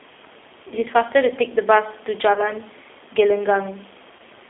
is faster to take the bus to Jalan Gelenggang